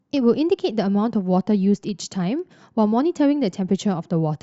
it will indicate the amount of water used each time while monitoring the temperature of the water